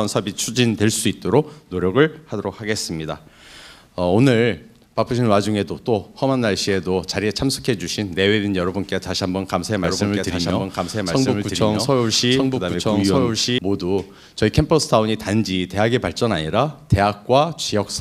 사업이 추진될 수 있도록 노력을 하도록 하겠습니다. 어, 오늘 바쁘신 와중에도 또 험한 날씨에도 자리에 참석해 주신 내외인 여러분께 다시 한번 감사의 말씀을 드리며 성북구청, 서울시, 그다음에 구의원 모두 저희 캠퍼스타운이 단지 대학의 발전 아니라 대학과 지역